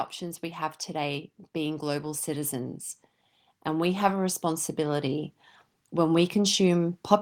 options we have today being global citizens, and we have a responsibility when we consume popular